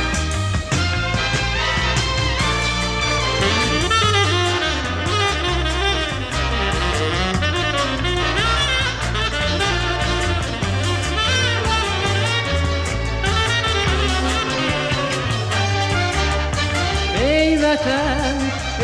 ey vətən,